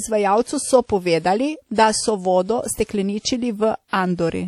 proizvajalcu so povedali, da so vodo stekleničili v Andori.